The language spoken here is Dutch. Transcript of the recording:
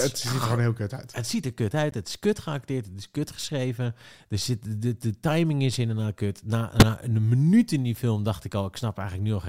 ziet er ah, gewoon heel kut uit. Het ziet er kut uit. Het is kut geacteerd. Het is kut geschreven. Er zit, de, de timing is inderdaad kut. Na, na een minuut in die film dacht ik al... ik snap eigenlijk nu al geen